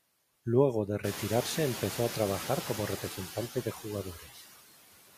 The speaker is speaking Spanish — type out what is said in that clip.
Luego de retirarse empezó a trabajar como representante de jugadores.